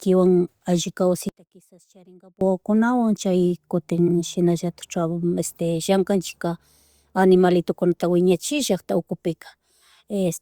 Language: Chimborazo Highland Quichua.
pitiwan alli kawsayta kisas charinkapak wawakunawan, chay kutin shinallatik, trabaj este llankanchika animalitokunaka wiñachish llackta ukupika.